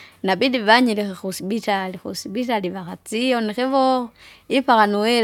inabidi vanyire leka kusibitari kusibitari vakasiona ikivo, ipala nuwile